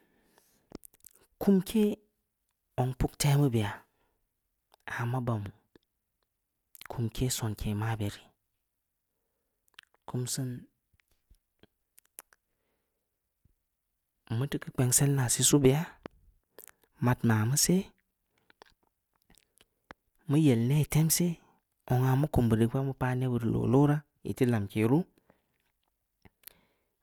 kumke zong puktemu beya, aah maa ban kumke sonke mabe rii, kumsin mu teu keu kpensel na siisi beya, mad mamu seh, mu yel neh tem seh, zong ah mu kum buri pad mu pa nebbud ii looloraa, ii teu lamke ru,